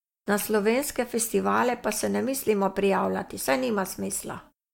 Na slovenske festivale pa se ne mislimo prijavljati, saj nima smisla.